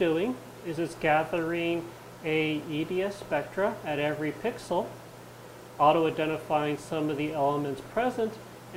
doing is it's gathering a EDS spectra at every pixel, auto-identifying some of the elements present,